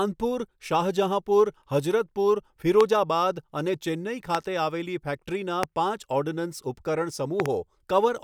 કાનપુર, શાહજહાંપુર, હઝરતપુર ફિરોઝાબાદ અને ચેન્નઇ ખાતે આવેલી ફેક્ટરીના પાંચ ઓર્ડનન્સ ઉપકરણ સમૂહો